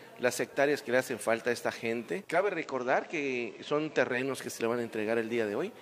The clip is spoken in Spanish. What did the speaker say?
las hectáreas que le hacen falta a esta gente. Cabe recordar que son terrenos que se le van a entregar el día de hoy,